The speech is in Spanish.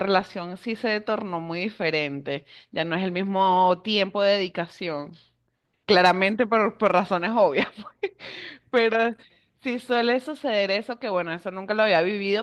relación sí se tornó muy diferente. Ya no es el mismo tiempo de dedicación. Claramente por, por razones obvias. Pero sí suele suceder eso, que bueno, eso nunca lo había vivido,